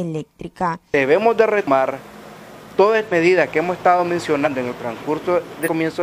eléctrica. Debemos de retomar todas medidas que hemos estado mencionando en el transcurso comienzo